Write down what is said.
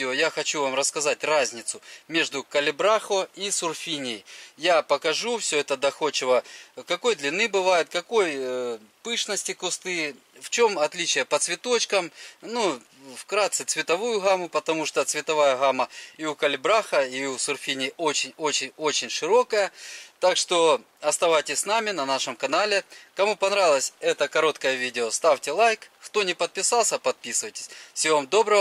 я хочу вам рассказать разницу между калибрахо и сурфинией. Я покажу все это доходчиво, какой длины бывает, какой э, пышности кусты в чем отличие по цветочкам? Ну, вкратце цветовую гамму, потому что цветовая гамма и у калибраха, и у сурфини очень-очень-очень широкая. Так что оставайтесь с нами на нашем канале. Кому понравилось это короткое видео, ставьте лайк. Кто не подписался, подписывайтесь. Всего вам доброго,